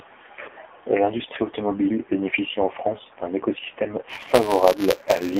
L’industrie automobile bénéficie en France d’un écosystème favorable à